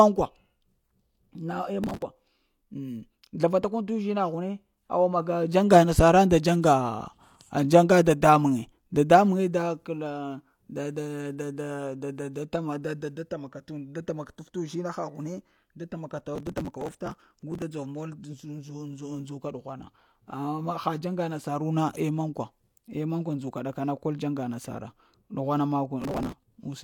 mankwa na eh mankwa mm. Zlavatakini uzhina ghini awa maga taŋ dzaŋga nasara nda dzaŋgaah a dzaŋga dada muŋe dadamuŋe da kla dada dah, da-da-da-da dah da takama t'undu da takama t'uzhina hune da takame da ta ka mauwuf ta da dzov mol ndzu-ndzu ndzuka ɗughwana, amma ha dzaŋga nasaru na eh mankwa eh mankwa ndzuka ɗakana kol dzaŋga na sava, ɗughwana makkun dughuna